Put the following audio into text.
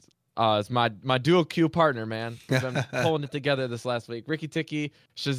uh, it's my my dual Q partner, man. I'm pulling it together this last week. Ricky Ticky,